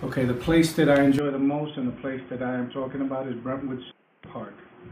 Okay, the place that I enjoy the most and the place that I am talking about is Brentwood Park.